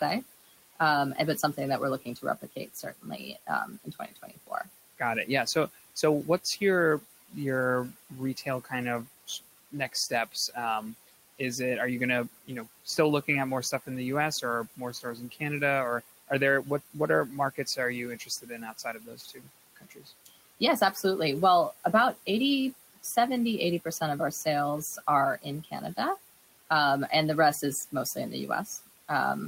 say, um, but something that we're looking to replicate certainly um, in 2024. Got it. Yeah. So so what's your your retail kind of next steps? Um, is it are you going to you know still looking at more stuff in the US or more stores in Canada or are there what what are markets are you interested in outside of those two countries? Yes, absolutely. Well, about 80 70 80% of our sales are in Canada. Um, and the rest is mostly in the US, um,